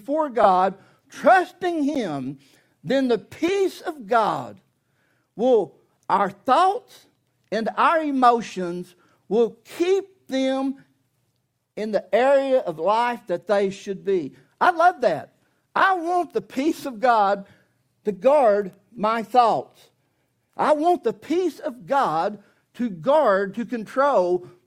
before God, trusting Him, then the peace of God will, our thoughts and our emotions will keep them in the area of life that they should be. I love that. I want the peace of God to guard my thoughts. I want the peace of God to guard, to control